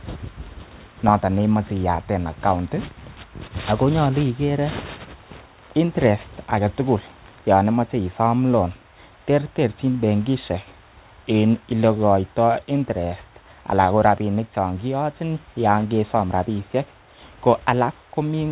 noton neimoch eiyaten account ago nyolu igere interest age tugul yon imoche isom loan terterchin benkishe en ele igoitoi interest anan ko rabinik chon kiyochin yon kesom rabishek. Ko alak komi